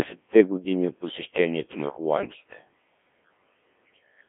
50-те години от посещението на холандците.